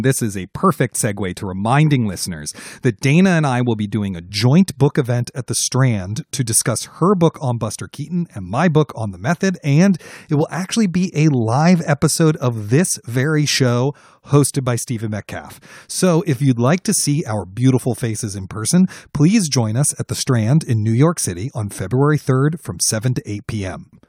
this is a perfect segue to reminding listeners that Dana and I will be doing a joint book event at the Strand to discuss her book on Buster Keaton and my book on The Method. And it will actually be a live episode of this very show hosted by Stephen Metcalf. So if you'd like to see our beautiful faces in person, please join us at the Strand in New York City on February 3rd from 7 to 8 p.m.